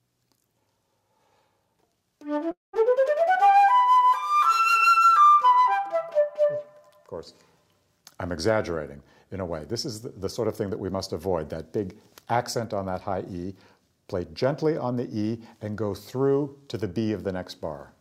Of course, I'm exaggerating in a way. This is the, the, sort of thing that we must avoid, that big accent on that high E. Play gently on the E and go through to the B of the next bar.